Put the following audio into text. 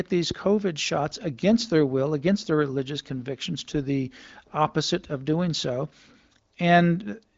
these COVID shots against their will, against their religious convictions, to the opposite of doing so. And